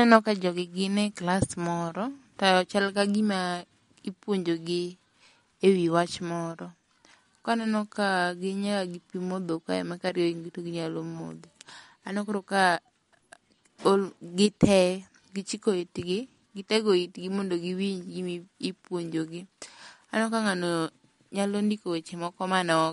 Aneno ka jogi gin e klas moro to chal ka gima ipuonjogi e wi wach moro. Aneno ka gin nyaka gi pi modho kae ma ka riyo oingi to inyalo modho. Aneno koro ka gi tee gichiko itgi gitego itgi mondo giwinj gimipuonjo gi. Aneno ka ng'ano nyalo ndiko weche moko manok